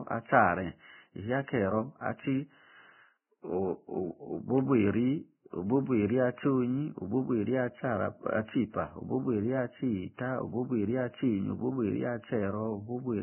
atsi aranyi. ishie ake-ero atsi obuobu. obuobu erii atsi onyi. obuobu erii ara. epa. obuobu erii atsi eta. obuobu erii atsi enyi. obuobu erii atsi ero. obuobu